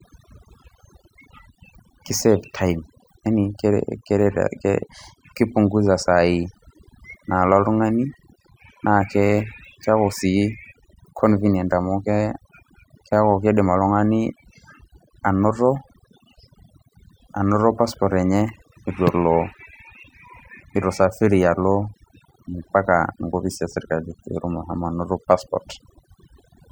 kisave time yaani keret ke kipung'uza isai naalo oltung'ani naake keeku sii convinient amu kee keeku kiidim oltung'ani anoto anoto passport enye itu elo itu isafiri alo mpaka inkopisi e serkali peetum ashomo anoto passport.